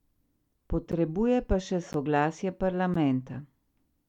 Potrebuje pa še soglasje parlamenta.